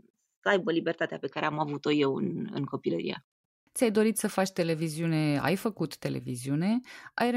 să aibă libertatea pe care am avut-o eu în, în copilărie. Ți-ai dorit să faci televiziune, ai făcut televiziune, ai